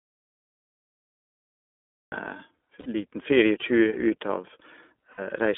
f liten ferietur ut av reisen